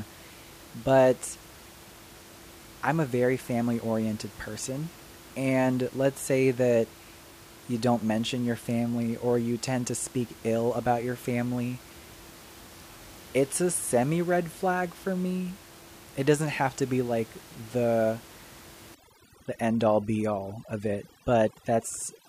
But I'm a very family oriented person. And let's say that you don't mention your family or you tend to speak ill about your family. It's a semi red flag for me. It doesn't have to be like the the end all be all of it, but that's